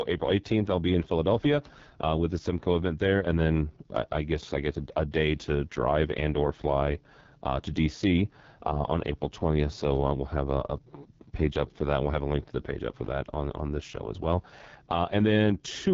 April 18th, I'll be in Philadelphia uh, with the Simco event there, and then I, I guess I get a, a, day to drive and or fly uh, to DC uh, on April 20th. So uh, we'll have a, a page up for that. We'll have a link to the page up for that on, on this show as well. Uh, and then two